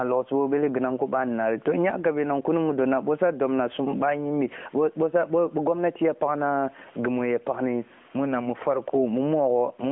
loghsibo bele ghi nanko ɓani nari, toh bo nya gabe nan kuni mudo na ɓo sa dobna sum ɓayimbi ɓo gomnati ya paghna ghi mu ya paghni muna mu farko mu mogho, mu